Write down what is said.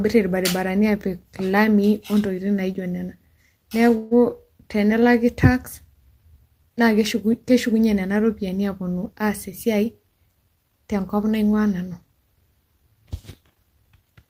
irbaribarani aapik lamii ontokitin naijo nena. Neaku tenelaki tax naa keshukunye nena iropiyiani aaponu aas esiai tenkop ainguaa nanu,